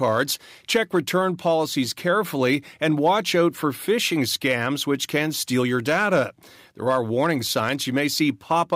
cards. Check return policies carefully and watch out for phishing scams, which can steal your data. There are warning signs you may see pop